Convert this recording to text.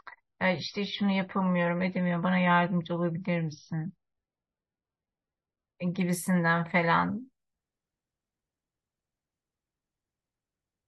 Ya işte şunu yapamıyorum, edemiyorum. Bana yardımcı olabilir misin? Gibisinden falan.